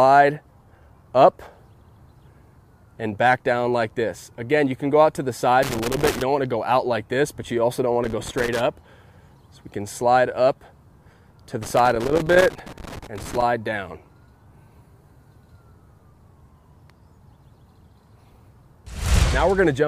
slide up and back down like this. Again, you can go out to the sides a little bit. You don't wanna go out like this, but you also don't wanna go straight up. So we can slide up to the side a little bit and slide down. Now we're gonna jump